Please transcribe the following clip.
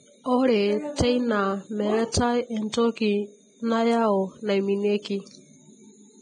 ore teina meetae entoki nayau naimieki.